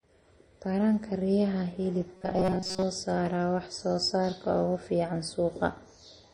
Taranka riyaha hilibka ayaa soo saara wax soo saarka ugu fiican suuqa.